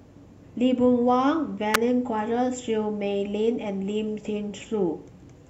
Lee Boon Wang Vivien Quahe Seah Mei Lin and Lim Thean Soo